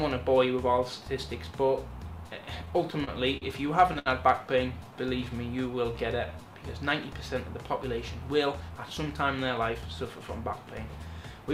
want to bore you with all the statistics, but eh, ultimately if you haven't had back pain, believe me you will get it because 90% of the population will at some time in their life suffer from back pain. We